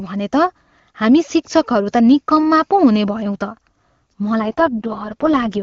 भने त हामी शिक्षकहरू त निकम्मा पो हुनेभयौँ त। मलाई त डर पो लाग्यो।